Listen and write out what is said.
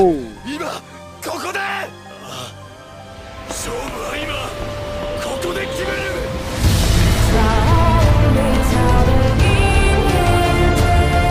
Oh.